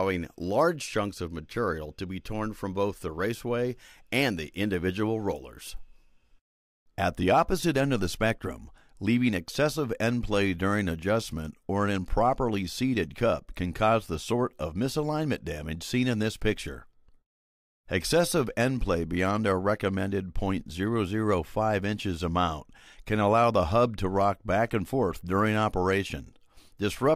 large chunks of material to be torn from both the raceway and the individual rollers. At the opposite end of the spectrum, leaving excessive end play during adjustment or an improperly seated cup can cause the sort of misalignment damage seen in this picture. Excessive end play beyond our recommended 0.005 inches amount can allow the hub to rock back and forth during operation, disrupting